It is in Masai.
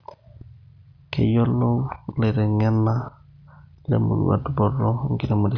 keyiolou illaitengeni le murrua dupoto enkiremorre